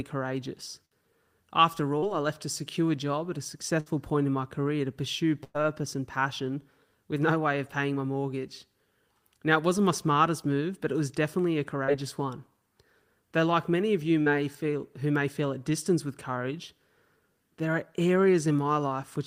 courageous. After all, I left a secure job at a successful point in my career to pursue purpose and passion with no way of paying my mortgage. Now, it wasn't my smartest move, but it was definitely a courageous one. Though, like many of you may feel, who may feel at distance with courage, there are areas in my life which